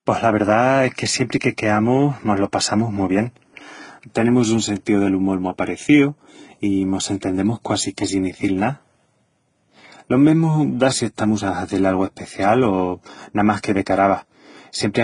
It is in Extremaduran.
Pos la verdá es que siempri que queamus, mo-lo passamus mu bien. Tenemus un sentíu del umol mu aparecíu i mos entendemus quasi que sin izil ná. Lo mesmu da si estamus a hazel algu especial o namás que de carava, siempri